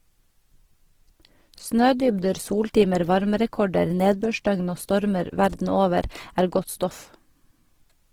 Snødybder, soltimer, varmerekorder, nedbørsdøgn og stormer verden over er godt stoff.